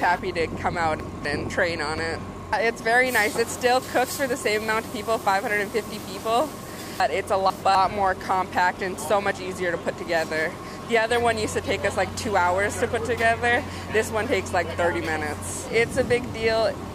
happy to come out and train on it. It's very nice. It still cooks for the same amount of people, 550 people but it's a lot more compact and so much easier to put together. The other one used to take us like two hours to put together. This one takes like 30 minutes. It's a big deal